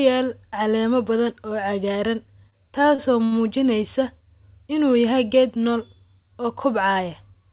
kuyaal caleemo baadhan oo cagaran taas oo mujinaysa inu yahay geed nool oo kobcay.